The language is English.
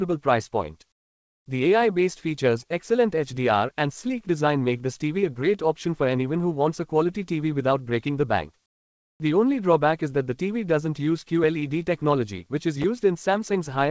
price point. The AI-based features, excellent HDR, and sleek design make this TV a great option for anyone who wants a quality TV without breaking the bank. The only drawback is that the TV doesn't use QLED technology, which is used in Samsung's higher-end